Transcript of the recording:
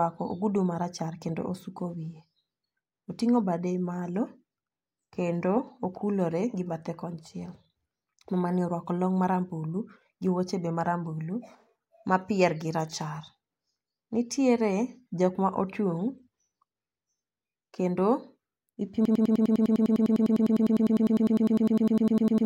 orwako ogudu marachar kendo osuko wiye oting'o bade maklo kendo okulore gi bathe konchiel . Mama nine orwako long marambulu gi wuoche be marambulu ma pier gi rachar. Nitiere jok ma ochung' kendo ipimo